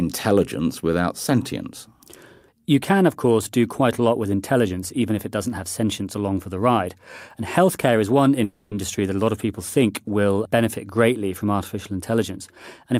intelligence without sentience. You can, of course, do quite a lot with intelligence, even if it doesn't have sentience along for the ride. And healthcare is one industry that a lot of people think will benefit greatly from artificial intelligence. And in